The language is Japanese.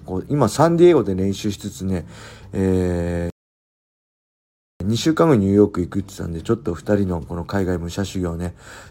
こう、今サンディエゴで練習しつつね、えー、2週間後ニューヨーク行くって言ったんで、ちょっと2人のこの海外武者修行ね、